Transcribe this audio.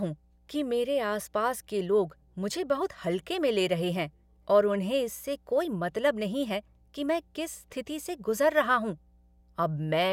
हूँ कि मेरे आस पास के लोग मुझे बहुत हल्के में ले रहे हैं और उन्हें इससे कोई मतलब नहीं है कि मैं किस स्थिति से गुजर रहा हूँ। अब मैं